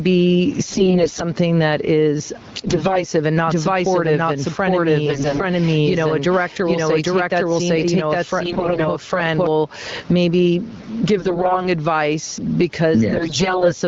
be seen as something that is divisive and not supportive and frenemies and you know a director will say take that scene you know a fr- quote unquote friend will maybe give the wrong advice because yes. they're jealous